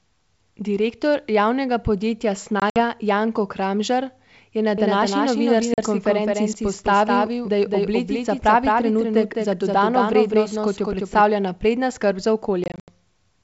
Direktor javnega podjetja Snaga Janko Kramžar je na današnji novinarski konferenci izpostavil, da je obletnica pravi trenutek za dodano vrednost, kot jo predstavlja napredna skrb za okolje.